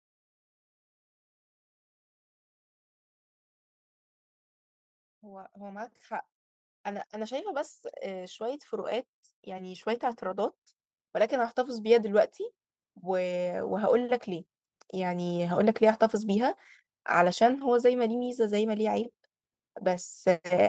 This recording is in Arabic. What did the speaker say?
هو هو معاك حق انا انا شايفه بس آه، شويه فروقات يعني شويه اعتراضات ولكن هحتفظ بيها دلوقتي و... وهقول لك ليه يعني هقول لك ليه احتفظ بيها علشان هو زي ما ليه ميزه زي ما ليه عيب بس آه،